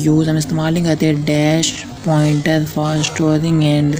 use हम इस्तेमाल नहीं करते dash pointer for storing and